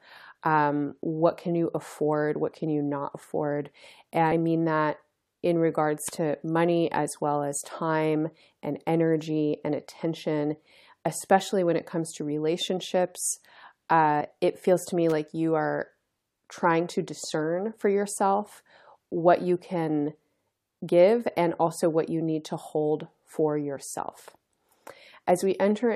Um, what can you afford? What can you not afford? And I mean that in regards to money as well as time and energy and attention, especially when it comes to relationships. Uh, it feels to me like you are trying to discern for yourself what you can give and also what you need to hold for yourself. As we enter